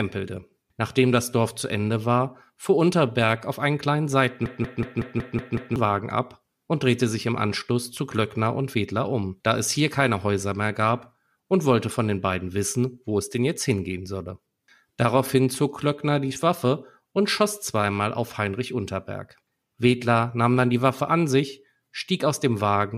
Empelde. Nachdem das Dorf zu Ende war, fuhr Unterberg auf einen kleinen Seitenweg Wagen ab und drehte sich im Anschluss zu Glöckner und Wedler um, da es hier keine Häuser mehr gab und wollte von den beiden wissen, wo es denn jetzt hingehen solle. Daraufhin zog Glöckner die Waffe und schoss zweimal auf Heinrich Unterberg. Wedler nahm dann die Waffe an sich stieg aus dem Wagen